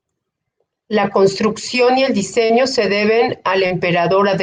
La construcción y el diseño se deben al emperador